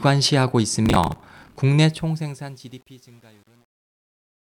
비관시하고 있으며 국내 총생산 GDP 증가율은